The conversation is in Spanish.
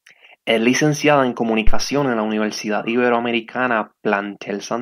Es Licenciada en Comunicación en la Universidad Iberoamericana Plantel